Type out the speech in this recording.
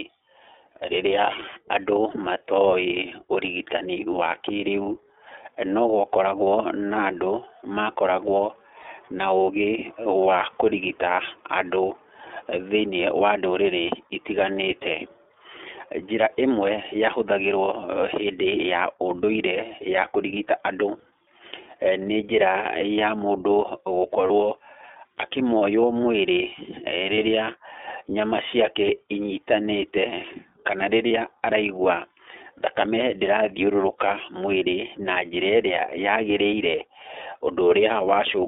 rĩrĩa andũ matoĩ ũrigitani wa kĩrĩu, no gwakoragwo na andũ, makoragwo na ũũgĩ wa kũrigita andũ thĩiniĩ wa ndũrĩrĩ itiganĩte. Njĩra ĩmwe yahũthagĩrwo hĩndĩ ya ũndũire ya kũrigita andũ, nĩ njĩra ya mũndũ gũkorwo akĩmoywo mwĩrĩ, rĩrĩa nyama ciake inyitanĩte. Kana rĩrĩa araigua thakame ndĩrathiũrũrũka mwĩrĩ na njĩra ĩrĩa yagĩrĩire. Ũndũ ũrĩa